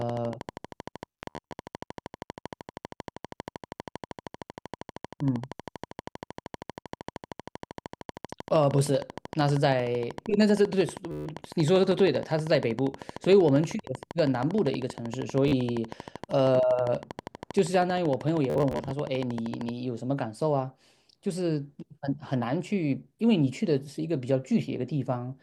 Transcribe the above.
呃。嗯。呃，不是，那是在，对那这是对，对你说的都对的，它是在北部，所以我们去的是一个南部的一个城市，所以，呃，就是相当于我朋友也问我，他说，哎，你你有什么感受啊？就是很很难去，因为你去的是一个比较具体的一个地方，